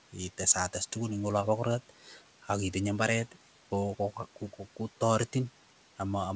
ites a tes tukun ing' ola pa kurkat, akitinye imbaret, ko- ko- ko- kotaretin ama